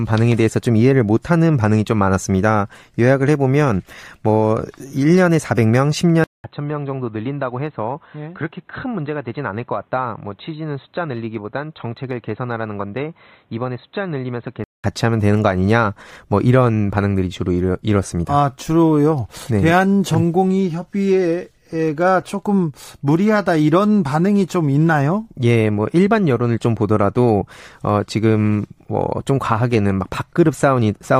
반응에 대해서 좀 이해를 못하는 반응이 좀 많았습니다. 요약을 해보면 뭐 1년에 400명, 10년에 4,000명 정도 늘린다고 해서 예. 그렇게 큰 문제가 되진 않을 것 같다. 뭐 취지는 숫자 늘리기보단 정책을 개선하라는 건데 이번에 숫자 늘리면서 개선 같이 하면 되는 거 아니냐. 뭐 이런 반응들이 주로 이렇습니다아 주로요. 네. 대한전공이 협의회 가 조금 무리하다 이런 반응이 좀 있나요? 예, 뭐 일반 여론을 좀 보더라도 어 지금 뭐 좀 과하게는 막 밥그릇 싸움이